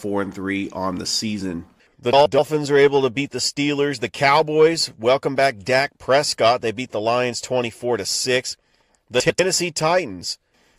4 and 3 on the season. The Dolphins are able to beat the Steelers. The Cowboys welcome back Dak Prescott. They beat the Lions 24 to 6. The Tennessee Titans